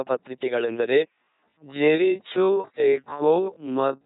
ಪತ್ರಿಕೆಗಳೆಂದರೆ Jericho Echo